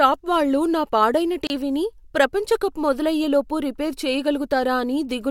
shop వాళ్ళు నా పాడైన టీవీని ప్రపంచ కప్ మొదలయ్యే లోపు రిపేర్ చేయగలుగుతారా అని